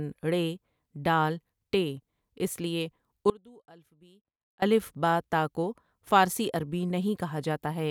ڑ، ڈ، ٹ ، اس لیے ا ب ت کو فارسی عربی نہیں کہا جاتا ہے ۔